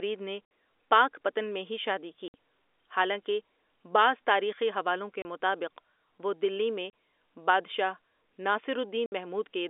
فرید نے پاکپتن میں ہی شادی کی حالانکہ بعض تاریخی حوالوں کے مطابق وہ دلی میں بادشاہ ناصرالدین محمود کے